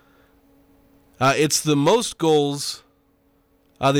Uh, it's the most goals uh, they've